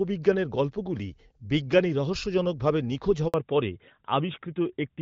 কল্পবিজ্ঞানের গল্পগুলি বিজ্ঞানী রহস্যজনক ভাবে নিখোঁজ হওয়ার পরে, আবিষ্কৃত একটি